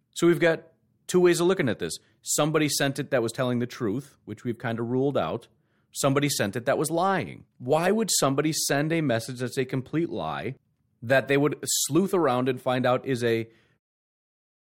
So we've got two ways of looking at this. Somebody sent it that was telling the truth, which we've kind of ruled out. Somebody sent it that was lying. Why would somebody send a message that's a complete lie that they would sleuth around and find out is a reliable source?